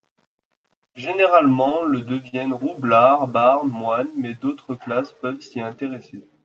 Généralement le deviennent Roublards, Bardes, Moines, mais d’autres classes peuvent s’y intéresser.